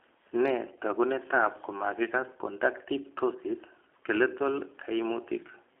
Nee taakunetaab komakikass conductive ptosis skeletal kaimutik?